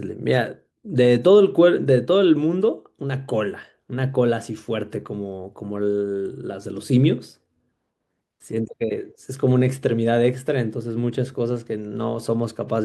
de- Mira, de todo el cuer- de todo el mundo, una cola, una cola así fuerte como, como el- las de los simios. Siento que es como una extremidad extra, entonces muchas cosas que no somos capaces